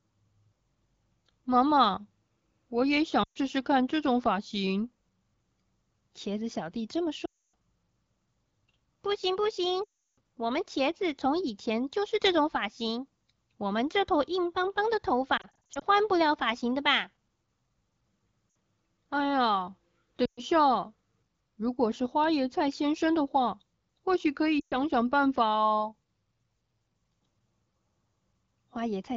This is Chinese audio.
妈妈，我也想试试看这种发型。茄子小弟这么说，不行不行，我们茄子从以前就是这种发型，我们这头硬邦邦的头发是换不了发型的吧？哎呀，等下，如果是花椰菜先生的话，或许可以想想办法哦。花椰菜